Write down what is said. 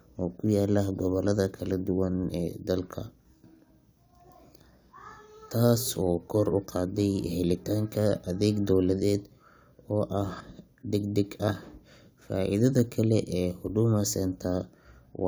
oo ku kala yaalla gobollada kala duwan ee dalka, taas oo kor u qaaday helitaanka adeeg dowladeed oo degdeg ah. Faa'iidada kale ee Huduma Centre waa